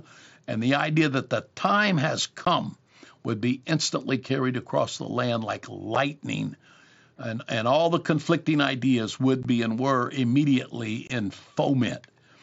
and the idea that the time has come would be instantly carried across the land like lightning. And, and all the conflicting ideas would be and were immediately in foment.